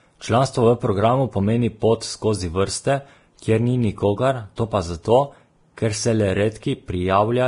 Članstvo v programu pomeni pot skozi vrste, kjer ni nikogar, to pa zato, ker se le redki prijavljajo